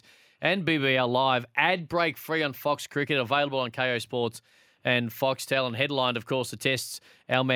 and BBL live, ad break free on Fox Cricket, available on Kayo Sports and Foxtel, and headlined, of course, the tests. Our